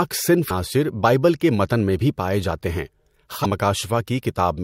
صنف عناصر بائبل کے متن میں بھی پائے جاتے ہیں، مکاشفہ کی کتاب